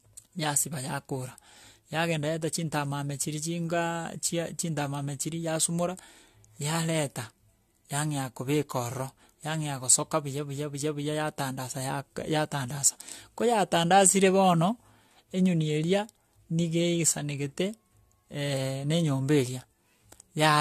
yasiba yakora, yagenda yareta chintamame chiri chingaaa chia chintamama chiri yasumora, yareta, yang'ea kobeka ororo, yang'ea gosoka buya buya buya buya yatandasa yak yatandasa. Ko yatandasire bono, enyoni eria niga eisanegete na enyomba eria,